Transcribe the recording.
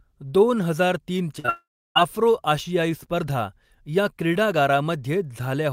दोन हजार तीनच्या आफ्रो आशियाई स्पर्धा या क्रीडागारामध्ये झाल्या